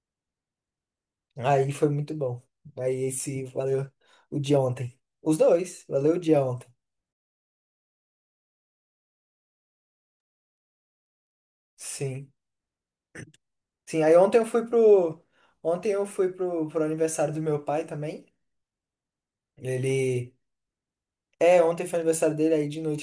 Aí foi muito bom. Aí esse valeu o dia ontem. Os dois, valeu o dia ontem. Sim. Sim, aí ontem eu fui pro ontem eu fui pro, pro aniversário do meu pai também. Ele é, ontem foi aniversário dele, aí de noite